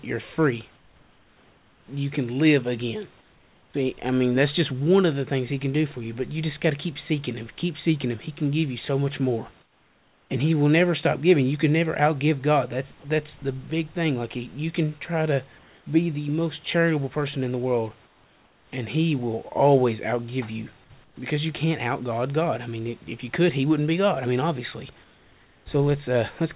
you're free you can live again See, I mean, that's just one of the things he can do for you, but you just got to keep seeking him. Keep seeking him. He can give you so much more. And he will never stop giving. You can never outgive God. That's that's the big thing. Like you can try to be the most charitable person in the world, and he will always outgive you because you can't God. God. I mean, if you could, he wouldn't be God. I mean, obviously. So let's uh let's